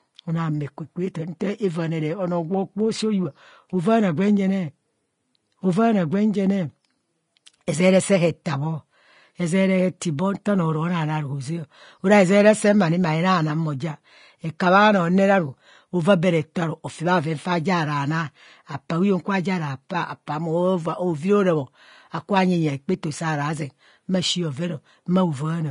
ona maa kaku ạạtạạ nta vaana re onoo gwo ku oshio yubha, hovaana gwen en nẹẹ hovaana gwem je nẹẹ, hezere se hataa bho, hezere hitibho nta onoo naa naa hoza o, ora hezere sem ma na nang mọ ja hekabhe aonoo ma ni re aru ovaa bhe reto oru ofi bha obhoren faa jaa raa na, apa huyen kwa ja ra paa, apa mo, ovi re ora bhon, aku bha nyenyea hekpato saaraa zeng maa shii oven ọ mao vaa